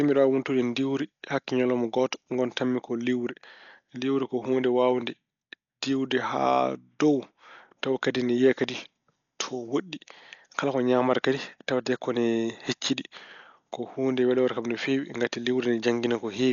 mbeɗa waawi wontude ndiwri hakke ñalawma gooto ngontam-mi ko liwre. Liwre ko huunde waawde diwde haa dow tawa kadi ina yiya kadi to woɗɗi. Kala ko ñaamata kadi tawatee ko ne hecciɗi. Ko huunde weloore kam no feewi. Liwre ina janngina ko heewi.